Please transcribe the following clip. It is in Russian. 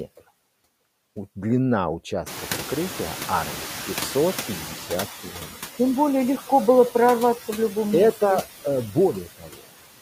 Длина участка прикрытия армии 550 километров. Тем более легко было прорваться в любом месте. Это, более того,